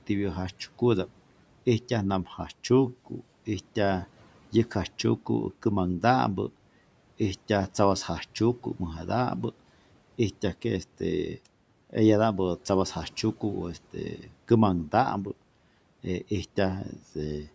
tipyä jajtzyukuta'p, ijtyaj namjajtzyuku', ijtyaj yäk jajtzyuku kämanhta'mpä, ijtyaj tzapas jajtzyuku' mäjata'mpä, ijtyajke este eyata'mpä tzapas jajtzyuku este kämanhta'mpä, ijtyaj este